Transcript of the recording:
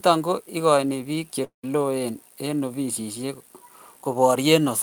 nitok ko ikoini piik che loen eng ofisishek ko parie